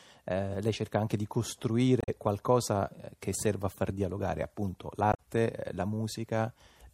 eh, lei cerca anche di costruire qualcosa eh, che serva a far dialogare appunto l'arte, eh, la musica,